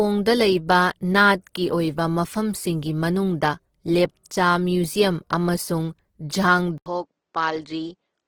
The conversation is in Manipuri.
ꯂꯩꯕ ꯅꯥꯠꯀꯤ ꯑꯣꯏꯕ ꯃꯐꯝꯁꯤꯡꯒꯤ ꯃꯅꯨꯡꯗ, ꯂꯦꯞꯆꯥ ꯃ꯭ꯌꯨꯖꯤꯌꯝ ꯑꯃꯁꯨꯡ ꯓꯥꯡ ꯙꯣꯛ ꯄꯥꯜꯔꯤ